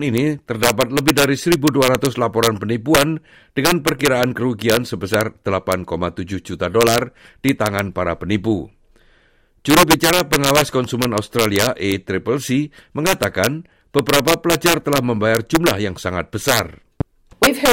ini, terdapat lebih dari 1.200 laporan penipuan dengan perkiraan kerugian sebesar 8,7 juta dolar di tangan para penipu. Juru bicara pengawas konsumen Australia ACCC mengatakan beberapa pelajar telah membayar jumlah yang sangat besar. We've heard